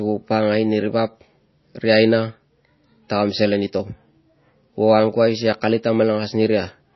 ku pakangai ni ri vap, ri aina ta kam selen i to. Kuo angkuai si akalit amalangas niria